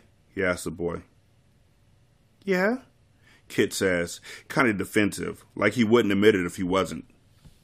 he asked the boy. Yeah, Kit says, kind of defensive, like he wouldn't admit it if he wasn't.